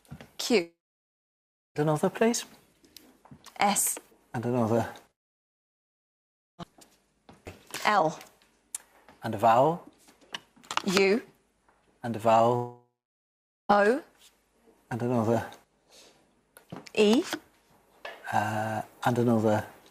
Q. another, please. S. And another. L. And a vowel. U. And a vowel. O. And another. E. Uh, and another.